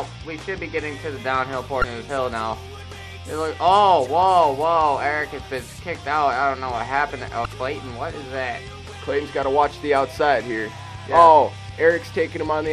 we should be getting to the downhill portion of this hill now. Look, oh, whoa, whoa, Eric has been kicked out. I don't know what happened. Oh, Clayton, what is that? Clayton's got to watch the outside here. Yeah. Oh, Eric's taking him on the